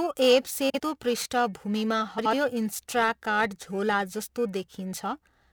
app सेतो पृष्ठभूमिमा हरियो इन्स्ट्राकार्ट झोला जस्तो देखिन्छ